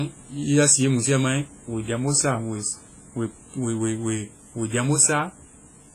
ya siie musiiɛ mai, woi liamo sa. Woi woi liamo sa,